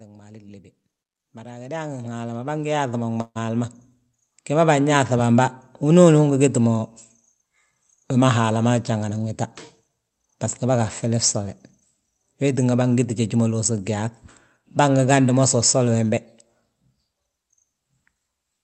gmaali lébe. Bari a gidaangin Haala ma bângi yaaŧi mo gmaalu ma. Gi ma bânyaaŧi bamba, hinooni ungi giti mo wi ma Haala ma jangana wita, basgo bâa ffili fsole. Wee tínga bângiti jeji ma luusi gyaaŧ. Bân ngi gandi mo sosoli wembe.